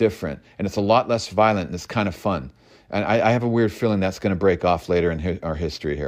different and it's a lot less violent and it's kind of fun. And I, I have a weird feeling that's going to break off later in hi- our history